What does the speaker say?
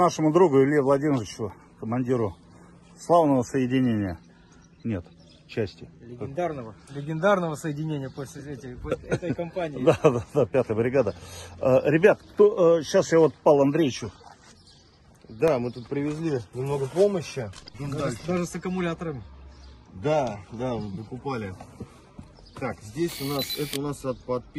нашему другу Илье Владимировичу, командиру славного соединения. Нет, части. Легендарного. Легендарного соединения после, этой, после этой компании. Да, да, да, пятая бригада. А, ребят, кто, сейчас а, я вот Павлу Андреевичу. Да, мы тут привезли немного помощи. Даже, ну, даже с аккумуляторами. Да, да, мы покупали. Так, здесь у нас, это у нас от подписчиков